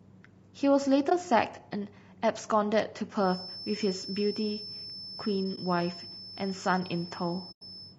he was later sacked and absconded to Perth with his beauty queen wife and son in tow